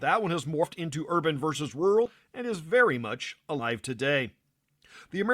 that one has morphed into urban versus rural and is very much alive today. The